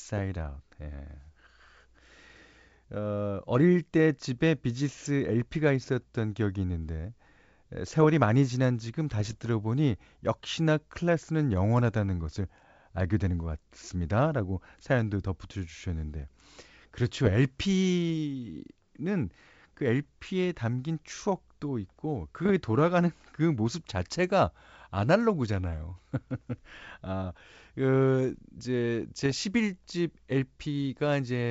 Inside Out. 예. 어, 어릴 때 집에 비지스 LP가 있었던 기억이 있는데 세월이 많이 지난 지금 다시 들어보니 역시나 클래스는 영원하다는 것을 알게 되는 것 같습니다. 라고 사연도 덧붙여 주셨는데. 그렇죠. LP는 그 LP에 담긴 추억 또 있고 그 돌아가는 그 모습 자체가 아날로그잖아요. 아, 그 이제 제 11집 LP가 이제